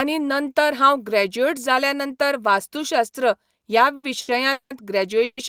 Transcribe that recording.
आनी नंतर हांव ग्रॅज्युएट जाल्यां नंतर वास्तुशास्त्र ह्या विशयांत ग्रॅज्युएशन